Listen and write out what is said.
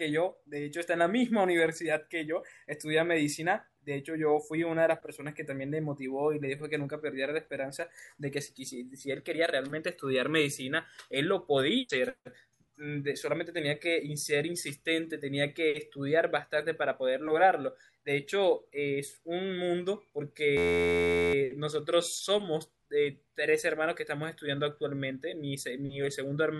que yo. De hecho, está en la misma universidad que yo estudia medicina. De hecho, yo fui una de las personas que también le motivó y le dijo que nunca perdiera la esperanza de que si, si- si él quería realmente estudiar medicina, él lo podía hacer mm, de- solamente tenía que in- ser insistente, tenía que estudiar bastante para poder lograrlo. De hecho, es un mundo porque nosotros somos eh, tres hermanos que estamos estudiando actualmente. Mi, se- mi segundo